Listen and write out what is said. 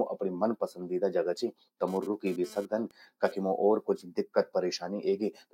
अपणि मनपसंद जगा चि, तमु रुकी भी सकदन। कखि मूं और कुछ दिक्कत परेशानी एगी,